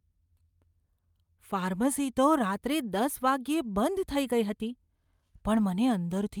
Pharmacy તો રાત્રે દસ વાગ્યે બંધ થઈ ગઈ હતી. પણ મને અંદરથી